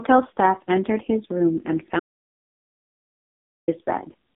Hotel staff entered his room and found his bed.